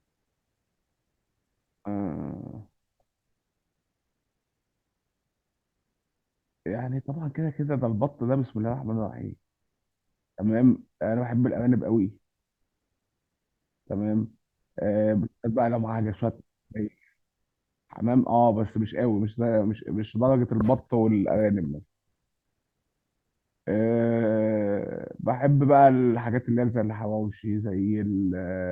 آه. يعني طبعا كده كده ده البط ده بسم الله الرحمن الرحيم تمام انا بحب الارانب قوي تمام آه بالذات بقى لو معاها شويه حمام اه بس مش قوي مش زي- مش مش درجه البط والارانب أه بحب بقى الحاجات اللي هي زي الحواوشي زي ال-